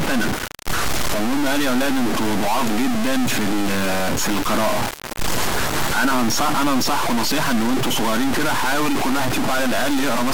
حتى انا فالمهم قال يا اولاد انتوا ضعاف جدا في ال- في القراءه انا هنصح انا انصحكم نصيحه ان وانتوا صغيرين كده حاول كل واحد فيكم على الاقل يقرا